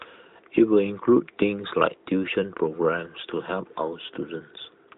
IT will include things like tuition programmes to help our students